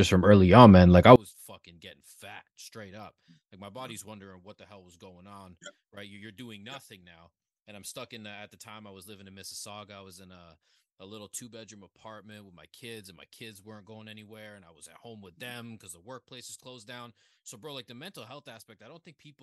from early on, man, like I was fucking getting fat straight up. Mm. Like my body's wondering what the hell was going on, right? You're doing nothing now, and I'm stuck in the. At the time, I was living in Mississauga. I was in a a little two bedroom apartment with my kids, and my kids weren't going anywhere, and I was at home with them because the workplace is closed down. So, bro, like the mental health aspect, I don't think people